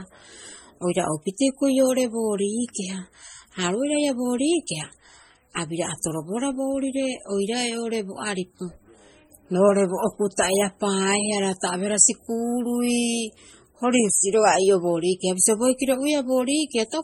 oira oupitee hioko'i oo'ore boorii keha. Ha oru oira ii'aa boori keha, a bira atorobohara boorire oiraae oo'ore bo aripu. Roo'ore bo okuu ta eapaaehara ta abeehara sikuurui horihusi roga'a ii'oo boori keha bisio boikiro uiia boori keha, ta